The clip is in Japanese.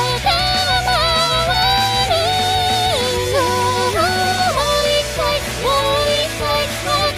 た回るのもう一回もう一回